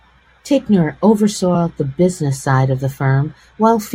Ticknor oversaw the business side of the firm while